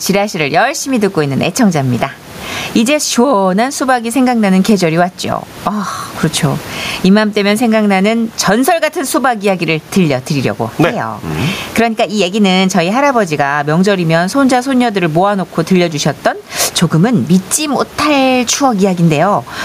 지라시를 열심히 듣고 있는 애청자입니다. 이제 시원한 수박이 생각나는 계절이 왔죠. 아, 그렇죠. 이맘때면 생각나는 전설 같은 수박 이야기를 들려드리려고 네. 해요. 음. 그러니까 이 얘기는 저희 할아버지가 명절이면 손자, 손녀들을 모아놓고 들려주셨던 조금은 믿지 못할 추억 이야기인데요.